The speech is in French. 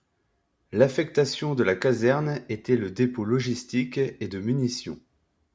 L'affectation de la caserne était le dépôt logistique et de munitions.